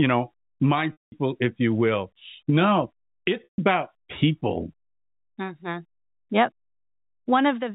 you know, my people, if you will. No, it's about people. Mm-hmm. Yep. One of the